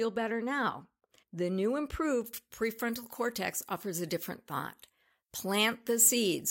better now. The new improved prefrontal cortex offers a different thought. Plant the seeds.